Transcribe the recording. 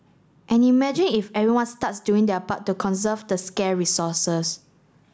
and imagine if everyone starts doing their part to conserve the scare resources